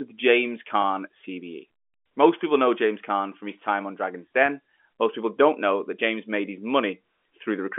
with James Caan CBE. Most people know James Caan from his time on Dragon's Den. Most people don't know that James made his money through the